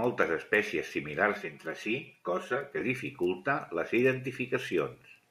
moltes espècies similars entre si, cosa que dificulta les identificacions.